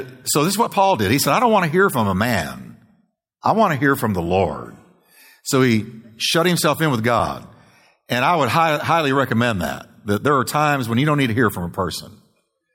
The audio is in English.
so this is what Paul did. He said, I don't want to hear from a man. I want to hear from the Lord. So he shut himself in with God. And I would high, highly recommend that, that there are times when you don't need to hear from a person.